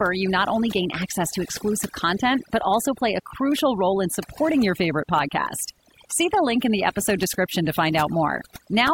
you not only gain access to exclusive content, but also play a crucial role in supporting your favorite podcast. See the link in the episode description to find out more. Now,